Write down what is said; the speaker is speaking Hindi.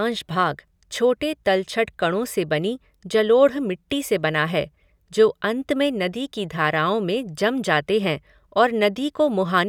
भाग छोटे तलछट कणों से बनी जलोढ़ मिट्टी से बना है जो अंत में नदी की धाराओं में जम जाते हैं और नदी को मुहाने